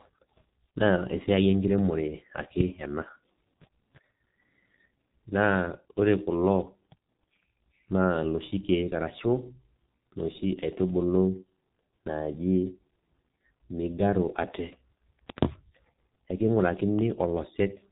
naa esiai enkiremore ake ena naa ore kulo naa iloshi keek arashu inoshi aitubulu ooji migaru ate eking'urakini olosek